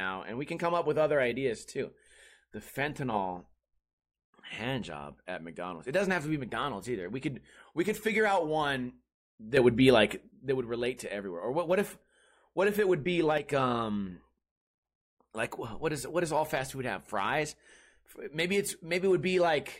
now, and we can come up with other ideas too. The fentanyl hand job at McDonald's. It doesn't have to be McDonald's either. We could we could figure out one that would be like that would relate to everywhere. Or what what if what if it would be like um like what is what does all fast food have? Fries? Maybe it's maybe it would be like